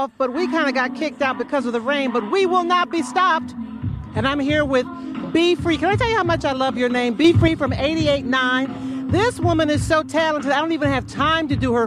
but we kind of got kicked out because of the rain, but we will not be stopped. And I'm here with Be Free. Can I tell you how much I love your name? Be Free from 889. This woman is so talented. I don't even have time to do her